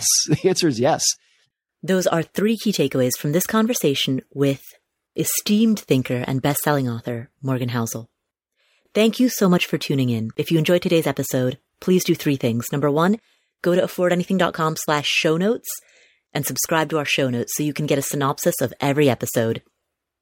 yes. The answer is yes. Those are three key takeaways from this conversation with esteemed thinker and best-selling author Morgan Housel. Thank you so much for tuning in. If you enjoyed today's episode, please do three things. Number one, go to affordanything.com slash show notes and subscribe to our show notes so you can get a synopsis of every episode.